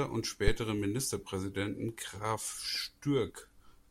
und späteren Ministerpräsidenten Graf Stürgkh